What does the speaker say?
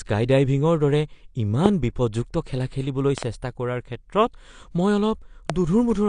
স্কাইডাইভিঙৰ দৰে ইমান বিপদযুক্ত খেলা খেলিবলৈ চেষ্টা কৰাৰ ক্ষেত্ৰত মই অলপ দোধোৰ-মোধোৰ